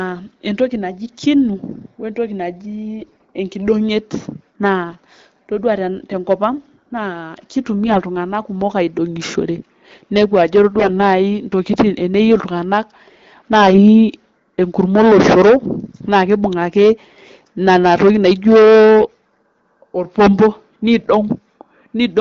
entoki naji kinu o entoki najii enkidong'et, naa itodua te nkopang' naa keitumiya ltunganak kumok aidong'ishore, neaku ajo itodua naii intokitin eneyu ltunganak naii enkurumwa eloshoro naa keibung' ake nena ntokitin naijo olpompo neidong'